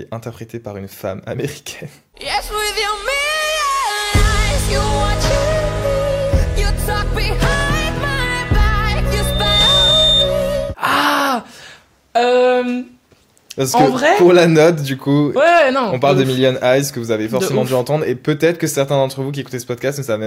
est interprété par une femme américaine Ah euh... Parce que pour la note, du coup, on parle de, de Million Eyes que vous avez forcément dû entendre et peut-être que certains d'entre vous qui écoutez ce podcast ne savent